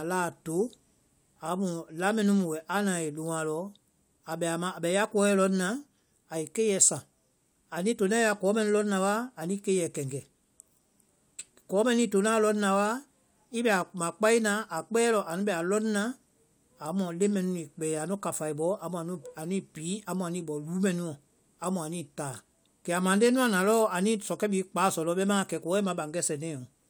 laa to, amu la mɛnu mu wɛ a nae ai lɔŋ a lɔ, a bɛ ama a bɛ ya kɔɔɛ lɔŋ na, ai keiɛ sa. ani tonaã ya kɔɔ mɛnu lɔŋ na wa ani keiɛ kɛngɛ, kɔɔ mɛnu i tona lɔŋ na wa, i bɛ a kuma kpina, a kpɛɛ lɔ anu bɛ a lɔŋ naã, amu leŋ mɛɛ nunu i kpɛ yaa anu kafai bɔ amu anui pii anui bɔ lúu mɛ amu anui táa. Kɛ a mande nu a na lɔɔ anuĩ sɔkɛ bhii kpasɔ lɔɔ bemaã kɛ kɔɛ ma baŋ wɛ sɛnɛɔ.